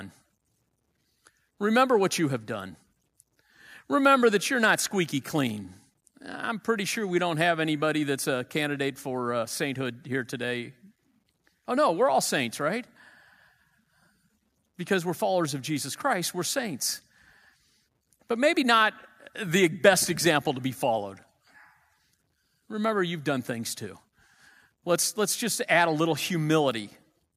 Remember what you have done. Remember that you're not squeaky clean. I'm pretty sure we don't have anybody that's a candidate for uh, sainthood here today. Oh, no, we're all saints, right? Because we're followers of Jesus Christ, we're saints. But maybe not the best example to be followed. Remember, you've done things too. Let's, let's just add a little humility